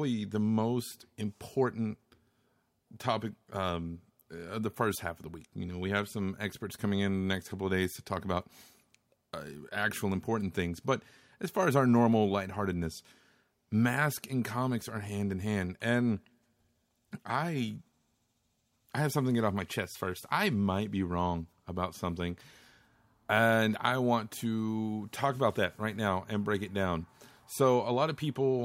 the most important topic um, of uh, the first half of the week. You know, we have some experts coming in the next couple of days to talk about uh, actual important things. But as far as our normal lightheartedness, mask and comics are hand in hand. And I, I have something to get off my chest first. I might be wrong about something, and I want to talk about that right now and break it down. So a lot of people